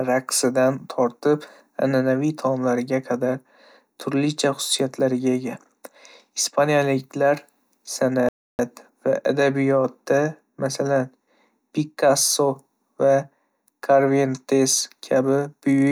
raqsidan tortib, an'anaviy taomlariga qadar turlicha xususiyatlarga ega. Ispaniyaliklar san'at va adabiyotda, masalan, Picasso va Cervantes kabi buyuk